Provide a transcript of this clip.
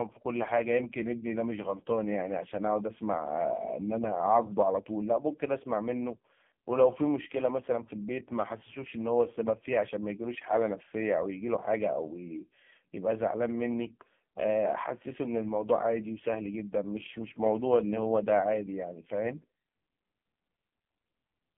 في كل حاجة يمكن ابني ده مش غلطان يعني عشان اقعد اسمع آه، ان انا اعاقبه على طول لا ممكن اسمع منه ولو في مشكلة مثلا في البيت ما حسسوش ان هو السبب فيها عشان ما يجيلوش حالة نفسية او يجيله حاجة او ي- يبقى زعلان مني آه، احسسه ان الموضوع عادي وسهل جدا مش مش موضوع ان هو ده عادي يعني فاهم